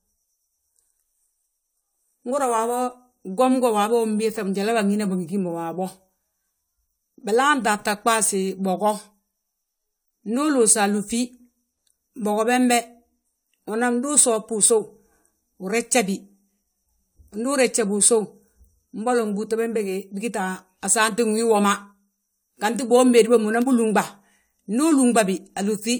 Nhúra waabo, gwom go waabo, umbiiŧa njali ma bângina bo ngi gíma waabo. Bilaantaa tta ɓaasi bogo, ndu uluusa alúŧi, bogo bembe, unan, ndu usoofbi usów. Urejjabi, ndu urejjabi usów, mbolo gbúuta bémbege bigita a saanti wii woma ganti bombéedi bommu, unanbi lunɓa. Ndu uluɓabi alúŧi,